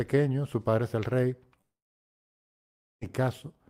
pequeño, su padre es el rey, ni caso,